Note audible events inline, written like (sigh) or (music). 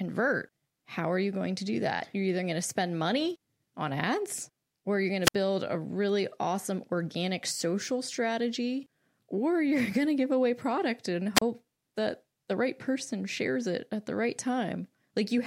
convert. How are you going to do that? You're either going to spend money on ads, or you're going to build a really awesome organic social strategy, or (laughs) you're going to give away product and hope that the right person shares it at the right time. Like you